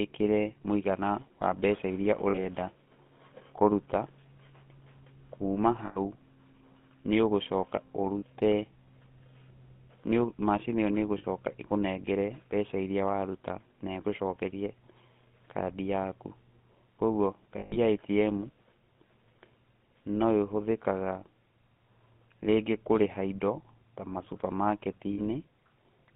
ũgĩkĩre mũigana wa mbeca iria ũrenda kũruta. Kuma hau nĩũgũcoka ũrute, macini ĩyo nĩĩgũcoka ĩkũnengere mbeca iria waruta na igũcokeria kaadi yau. Kuoguo kaadi ya ĩtiemu no ĩhũthĩkaga rĩngĩ ta kũrĩha indo ta ma supermarket inĩ